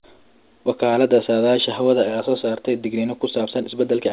Wakaalada saadaasha hawada ayaa soo saarta digniino ku saabsan isbedelka